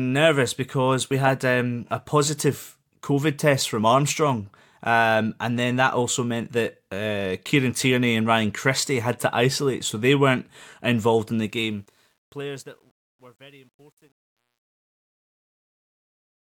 and nervous because we had um, a positive COVID test from Armstrong. Um, and then that also meant that uh, Kieran Tierney and Ryan Christie had to isolate, so they weren't involved in the game players that were very important um, for for Steve Clarke. But he also